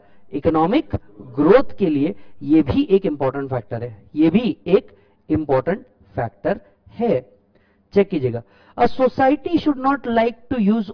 economic growth के लिए ये भी एक इंपॉर्टेंट फैक्टर है ये भी एक इंपॉर्टेंट फैक्टर है चेक कीजिएगा a society should not like to use